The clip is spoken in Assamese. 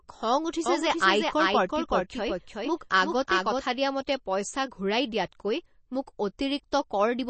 খং উঠিছে যে আয়কৰ কৰ্তৃপক্ষই মোক আগতে কথা দিয়া মতে পইচা ঘূৰাই দিয়াতকৈ মোক অতিৰিক্ত কৰ